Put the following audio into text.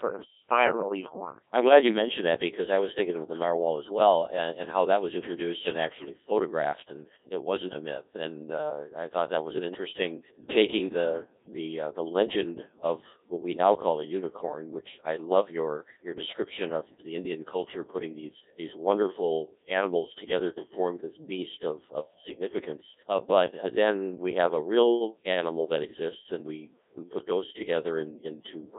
sort of spirally horn. I'm glad you mentioned that because I was thinking of the narwhal as well and, and how that was introduced and actually photographed, and it wasn't a myth. And uh, I thought that was an interesting taking the the uh, the legend of what we now call a unicorn, which I love your your description of the Indian culture putting these these wonderful animals together to form this beast of, of significance. Uh, but uh, then we have a real animal that exists, and we we put those together in, into